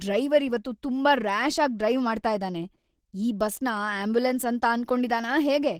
Driver ಇವತ್ತು ತುಂಬಾ rash ಆಗಿ ಡ್ರೈವ್ ಮಾಡ್ತಾ ಇದಾನೆ. ಈ ಬಸ್‌ನ ಆಂಬ್ಯುಲೆನ್ಸ್ ಅಂತ ಅನ್ಕೊಂಡಿದಾನಾ ಹೇಗೆ?